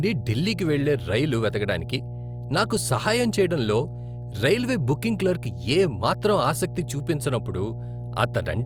ఢిల్లీకి వెళ్ళే రైలు వెతకడానికి నాకు సహాయం చేయడంలో రైల్వే బుకింగ్ క్లర్క్ ఏమాత్రం ఆసక్తి చూపించనప్పుడు అతడంటే